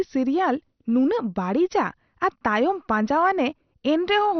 serial ᱱᱩᱱᱟᱹᱜ ᱵᱟᱹᱲᱤᱡᱟ ᱟᱨ ᱛᱟᱭᱚᱢ ᱯᱟᱸᱡᱟᱣᱟᱱᱼᱟ ᱮᱱᱛᱮᱦᱚᱸ